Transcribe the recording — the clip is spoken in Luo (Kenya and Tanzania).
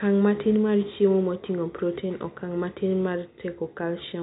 Okang ' matin mar chiemo moting'o protein, okang ' matin mar teko, calcium,